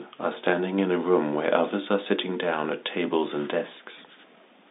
are standing in a room where others are sitting down at tables and desks.